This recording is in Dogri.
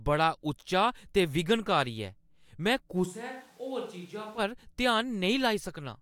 बड़ा उच्चा ते विघ्नकारी ऐ। में कुसै होर चीजा पर ध्यान नेईं लाई सकनां।